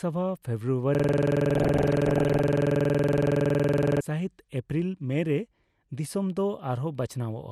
ᱥᱚᱵᱷᱟ ᱯᱷᱮᱵᱽᱨᱩᱣᱟᱨᱤ ᱥᱟᱹᱦᱤᱛ ᱮᱯᱨᱤᱞ ᱼᱢᱮᱹ ᱨᱮ ᱫᱤᱥᱚᱢ ᱫᱚ ᱟᱨᱦᱚ ᱵᱟᱪᱷᱱᱟᱣᱚᱜᱼᱟ